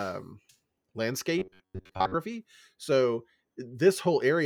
um, landscape and topography. So this whole area,